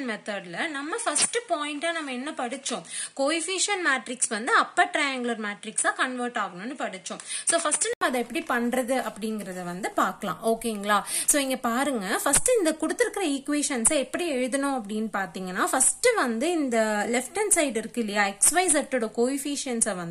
மெத்தட்ல நம்ம ஃபர்ஸ்ட் பாயிண்டா நம்ம என்ன படிச்சோம் கோஎஃபிஷியன்ட் மேட்ரிக்ஸ் வந்து அப்பர் ட்ரையாங்குலர் மேட்ரிக்ஸா கன்வெர்ட் ஆகணும்னு படிச்சோம் ஸோ ஃபர்ஸ்ட் நம்ம அதை எப்படி பண்றது அப்படிங்கறத வந்து பார்க்கலாம் ஓகேங்களா ஸோ இங்க பாருங்க ஃபர்ஸ்ட் இந்த கொடுத்திருக்கிற ஈக்குவேஷன்ஸ் எப்படி எழுதணும் அப்படின்னு பாத்தீங்கன்னா ஃபர்ஸ்ட் வந்து இந்த லெஃப்ட் ஹேண்ட் சைடு இருக்கு இல்லையா எக்ஸ் ஒய் செட்டோட கோஎஃபிஷியன்ஸை